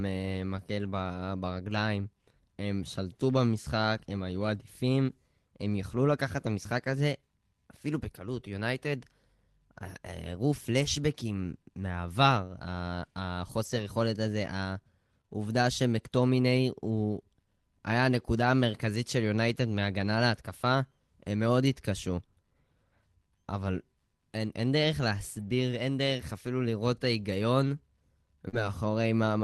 אה, מקל ברגליים. הם שלטו במשחק, הם היו עדיפים, הם יכלו לקחת את המשחק הזה אפילו בקלות. יונייטד הראו אה, פלשבקים מהעבר, החוסר יכולת הזה, העובדה שמקטומיני הוא היה הנקודה המרכזית של יונייטד מהגנה להתקפה, הם מאוד התקשו. אבל אין, אין דרך להסביר, אין דרך אפילו לראות את ההיגיון. מאחורי מה, מה